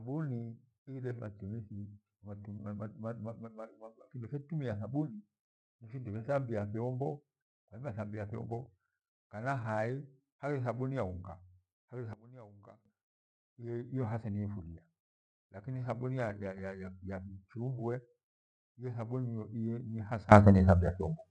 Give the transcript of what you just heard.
Thabani ighire matumithi ma- ma- ma- matumithi fyetumia thabuni ni findo tyethambia fyimba kana hai haghire thabuni ya unga iyoniyo haza yefulia nithabu ya ya michubwe, ni haza sabuni